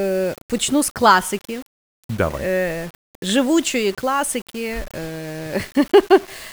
почну з класики. Давай. Э, живучої класики е,